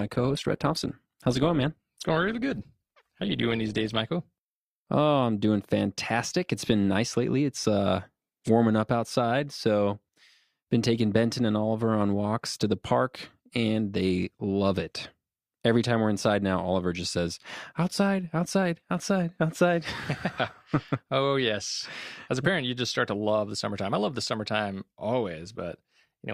my co host, Rhett Thompson. How's it going, man? It's going really good. How you doing these days, Michael? Oh, I'm doing fantastic. It's been nice lately. It's uh, warming up outside. So, been taking Benton and Oliver on walks to the park, and they love it every time we're inside now, Oliver just says, outside, outside, outside, outside. oh, yes. As a parent, you just start to love the summertime. I love the summertime always, but you know,